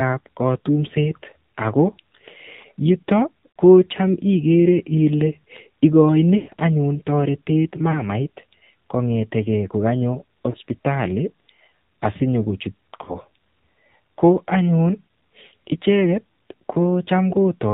ap kotumset ako yuto ko cham igere ile ikoini anyun toretet mamait kongeteke kokanyo hospitali asikonyokochut ko anyun icheket ko cham kotini